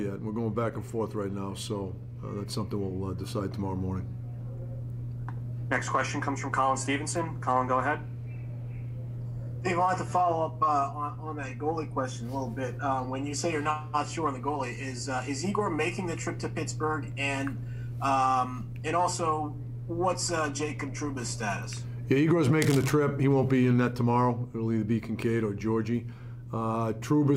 yet. We're going back and forth right now, so uh, that's something we'll uh, decide tomorrow morning. Next question comes from Colin Stephenson. Colin, go ahead. Dave, I want to follow up uh, on, on, that goalie question a little bit. Uh, when you say you're not, not, sure on the goalie, is uh, is Igor making the trip to Pittsburgh, and um, and also what's Jacob Trouba's status? Yeah, Igor's making the trip. He won't be in that tomorrow. It'll either be Kinkaid or Georgie. Uh, Trouba's